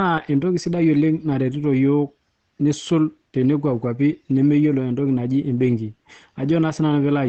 entoki sidai oleng naretito iyiok nisul tenekwa kwapii nemeyiolo entoki najii ebenki neeku